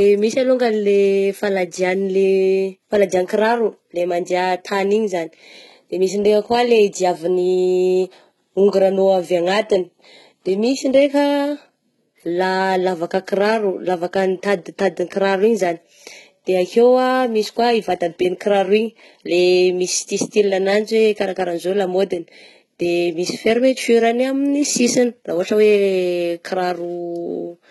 misy alongany le faladiàny le faladian-kiraro le mandiha tagny iny zagny, de misy ndraika koa le diavin'ny hongoranao avy anatigny, de misy ndraika la-lavaka kiraro, lavaka ny taditadin'ny kiraro igny zagny, de akeo ah misy koa i vataben'ny kiraro igny, le misy siti-style ananjy hoe kara kara zao lamôdigny, de misy fermeture ny amin'ny sisigny raha ohatra hoe